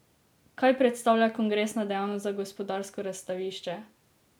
Kaj predstavlja kongresna dejavnost za Gospodarsko razstavišče?